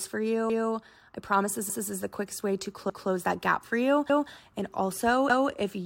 for you. I promise this is the quickest way to close that gap for you. And also, if